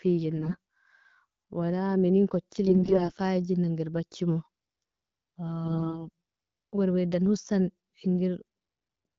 dafijina wala minin kotchila ingir afajinan giribachimo wirwedan hosan ingir